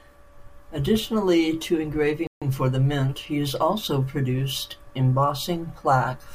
Additionally to engraving for the Mint, he also produced embossing plaque